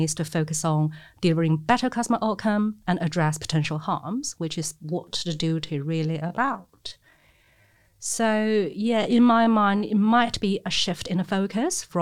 to focus on delivering better customer outcome and address potential harms, which is what the duty really about. So yeah, in my mind, it might be a shift in the focus